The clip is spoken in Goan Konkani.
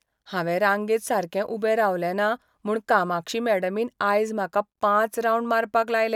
हांवें रांगेंत सारकें उबें रावलें ना म्हूण कामाक्षी मॅडमीन आयज म्हाका पांच रावंड मारपाक लायले